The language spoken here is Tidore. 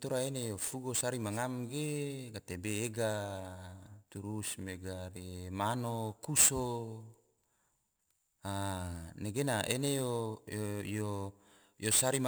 tora ene yo fugo sari ma ngam ge, gatebe ega, turus mega re mano, kuso, a negena ene yo sari ma